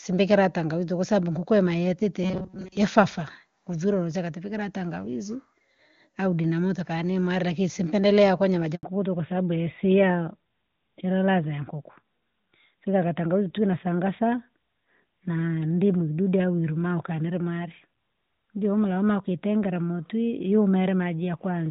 simbikira tangawizi kwasabu nkukwema yatite yeo yefafa, uvilwe ulita katifikira tangawizi, au dinamoto kani mwari lakini simpendelea koo nyama jankuku tuku kwasababu yesiya. Ila raza yankuku, vika katangawizi tu nasangasa, naa- ndimu idudi au ilimao kanile male, johumura ama ukitengera motwi iyumere maji yakwanza.